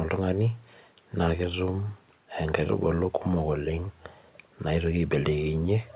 oltungani naa ketum nkaitubulu kumok oleng naitoki aibelekenyie